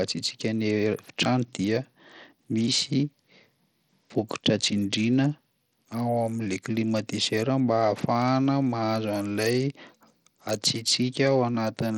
hampangatsiatsiaka ny e- efitrano dia misy bokotra tsindriana ao amin'ilay climatiseur mba hahafahana mahazo an'ilay hatsiatsiaka ao anatin'ilay